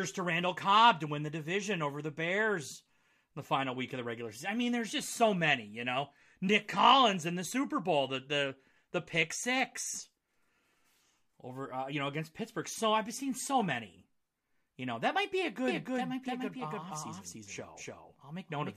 Randall Cobb to win the division over the Bears the final week of the regular season. I mean, there's just so many, you know. Nick Collins in the Super Bowl, the the the pick six over uh, you know against Pittsburgh. So I've seen so many. You know, that might be a good that might be a good uh, off-season show. I'll make note of